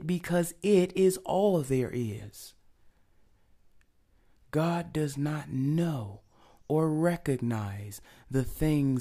because it is all there is. God does not know or recognize the things